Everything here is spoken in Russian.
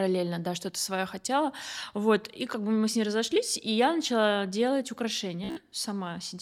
Параллельно, да, что-то свое хотела. Вот, и как бы мы с ней разошлись, и я начала делать украшения сама,